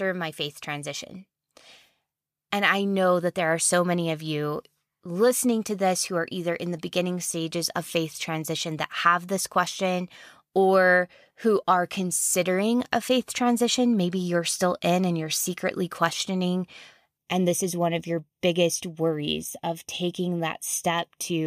my faith transition? And I know that there are so many of you listening to this who are either in the beginning stages of faith transition that have this question or who are considering a faith transition. Maybe you're still in and you're secretly questioning and this is one of your biggest worries of taking that step to